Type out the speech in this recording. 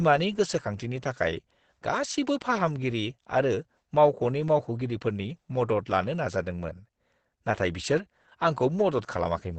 बीमानि गोसोखांथिनि थाखाय गासिबो फाहामगिरि आरो मावख'नि मावख'गिरिफोरनि मदद लानो नाजादोंमोन। नाथाय बिसोर आंखौ मदद खालामाखैमोन।